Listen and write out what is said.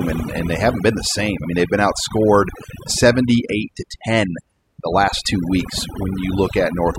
And, and they haven't been the same. I mean, they've been outscored 78 to 10 the last two weeks when you look at